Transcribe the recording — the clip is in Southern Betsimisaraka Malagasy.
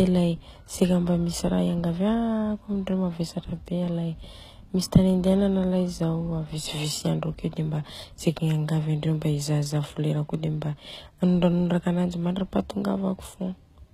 alay. seka mba misy ra iangaviako andreo mavesatra be alay, Misy tany andianana alay zao Io a vitsivitsy andro akeo de mba seka iangavy andreo mba izahazaha i folerako io de mba anondranondraka ananjy mandrampa itongavako fogna.